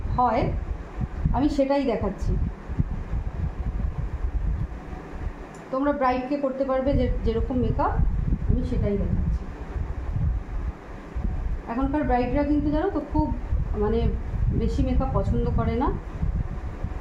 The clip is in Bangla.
হয় আমি সেটাই দেখাচ্ছি তোমরা ব্রাইটকে করতে পারবে যে যেরকম মেকআপ আমি সেটাই দেখাচ্ছি এখনকার ব্রাইটরা কিন্তু জানো তো খুব মানে বেশি মেকআপ পছন্দ করে না